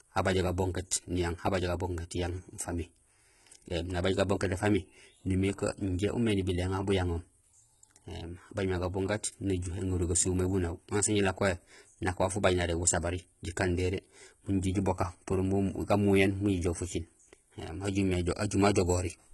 habajé gabonkéét niyang, famille éém nabaj gabonkéét famille numiir que injé umé nibilmé éŋa bun yaŋoom éém. Ha baaj mé gabonkéét naju éŋorul gasumay bo naw, wanusaan jilakohé, nak waaf ubaaj nalobi usabari ukan déré imbi jiju jiboka pour umbu gamuyéén miin jijoow faciil éém ha jumé ajogori.